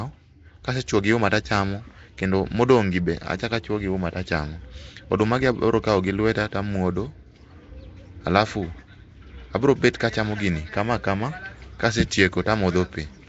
kase chuoyo gi uma to achamo. Kendo modong' gi be achako achuoyo gi uma to achamo. Odumagi be abiro kawo gi lweta to amuodo alafu abiro bet ka achamo gini kama, ka asetieko to amodho pi.